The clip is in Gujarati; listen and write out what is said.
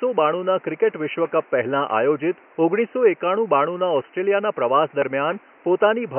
બાણુંના ક્રિકેટ વિશ્વ કપ પહેલાં આયોજિત ઓગણીસો એકાણું બાણુંના ઑસ્ટ્રેલિયાના પ્રવાસ દરમિયાન પોતાની